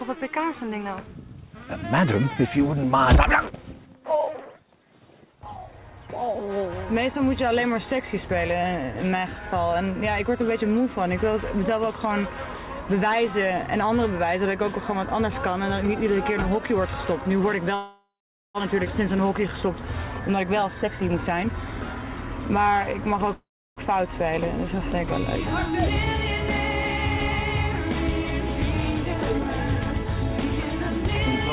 Hoeveel pk zo'n ding nou? Uh, madam, if you wouldn't mind. Meestal moet je alleen maar sexy spelen, in mijn geval. En ja, ik word er een beetje moe van. Ik wil mezelf ook gewoon bewijzen en andere bewijzen dat ik ook gewoon wat anders kan. En dat ik niet iedere keer in een hokje word gestopt. Nu word ik wel natuurlijk enigszins in een hokje gestopt, omdat ik wel sexy moet zijn. Maar ik mag ook fout spelen, dus dat is ik wel leuk.